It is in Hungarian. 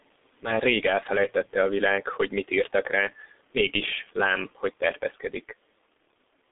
Már rég elfelejtette a világ, hogy mit írtak rá, mégis, lám, hogy terpeszkedik!